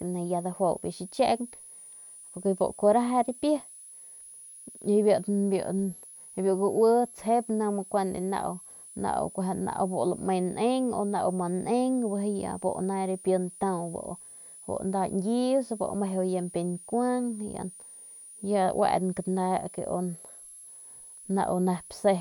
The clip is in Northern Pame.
ke ya dajuau bi xicheeng bebu kuaju reje ripie y biu gaue be mu kjuende nau mu lme nen be ya ane ripie ntau nda nyis bu mejo kampia nkuan ya auen cane que u nau nep sep